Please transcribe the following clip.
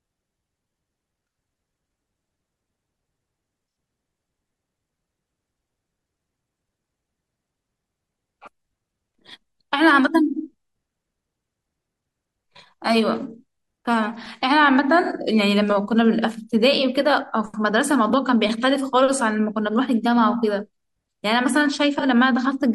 احنا عامه ايوه فاهمة احنا عامه يعني لما كنا بنبقى في ابتدائي وكده او في مدرسه الموضوع كان بيختلف خالص عن لما كنا بنروح الجامعه وكده يعني انا مثلا شايفه لما انا دخلت